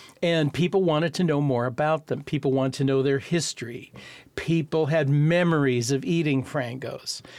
And people wanted to know more about them. People wanted to know their history. People had memories of eating frangos.